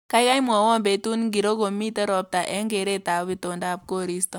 Gaigai mwawon betut ngiro komito ropta eng geretab itondab koristo